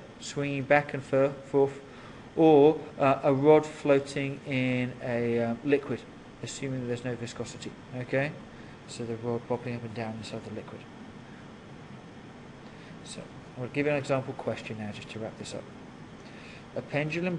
swinging back and forth, or uh, a rod floating in a um, liquid, assuming that there's no viscosity. Okay, so the rod bobbing up and down inside the liquid. So I'll give you an example question now, just to wrap this up. A pendulum